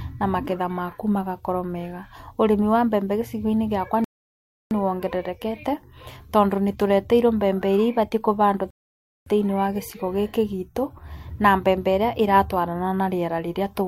na maketha maku magakorwo mega. Ũrĩmi wa mbvembe gĩcigo-inĩ gĩakwa nĩ wongererekete tondũ nĩ tũreteirwo mbembe iria ibatiĩ kũbandwo thĩinĩwa gĩcigo gĩkĩ gitũ na mbembe ĩrĩ ĩratwarana na rĩera rĩrĩa